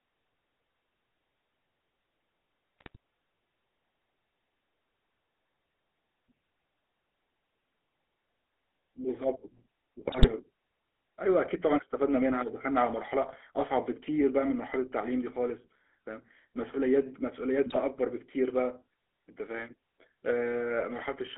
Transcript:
بالظبط ايوه ايوه اكيد طبعا استفدنا منها ودخلنا على مرحله اصعب بكتير بقى من مرحله التعليم دي خالص فاهم مسؤوليات مسؤوليات بقى اكبر بكتير بقى انت فاهم آه مرحله الشغل